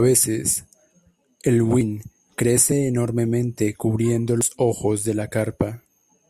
veces el wen crece enormemente cubriendo los ojos de la carpa.